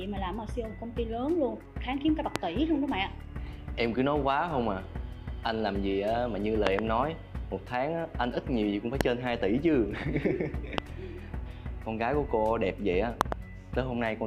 chị mà làm ở siêu công ty lớn luôn tháng kiếm cả bạc tỷ luôn đó mẹ em cứ nói quá không à anh làm gì á mà như lời em nói một tháng á anh ít nhiều gì cũng phải trên 2 tỷ chứ con gái của cô đẹp vậy á tới hôm nay con